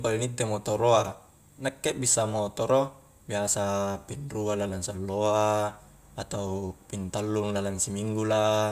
pole ni itte motoro a nakke bissa motoro biasa pinruang lalang si alloa atau pintallung lalang si minggu la,